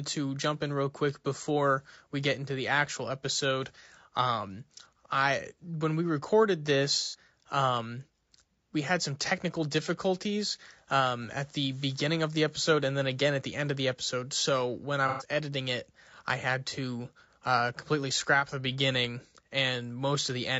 to jump in real quick before we get into the actual episode. Um, I when we recorded this, um, we had some technical difficulties um, at the beginning of the episode and then again at the end of the episode. So when I editing it, I had to uh, completely scrap the beginning and most of the